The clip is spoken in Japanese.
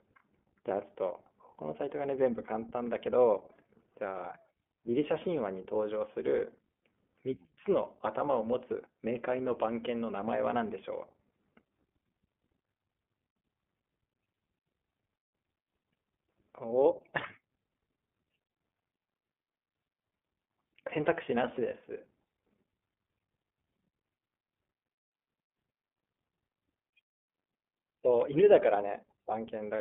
じゃあちょっと、ここのサイトがね、全部簡単だけど、じゃあ、ギリシャ神話に登場する3つの頭を持つ冥界の番犬の名前は何でしょうお、選択肢なしです。そう、犬だからね。番犬だ